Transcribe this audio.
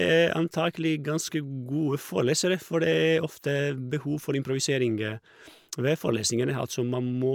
er antakelig ganske gode forelesere, for det er ofte behov for improvisering ved forelesningene, altså, man må